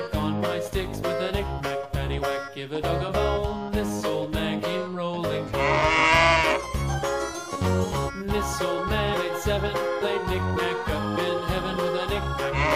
castle man. played seven. played up in heaven with a